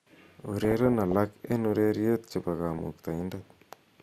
ureren alak en ureryet chebo kamuktaindet